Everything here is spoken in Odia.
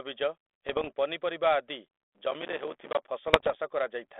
ତୈଳବୀଜ, ଏବଂ ପନିପରିବା ଆଦି ଜମିରେ ହେଉଥିବା ଫସଲ ଚାଷ କରାଯାଇଥାଏ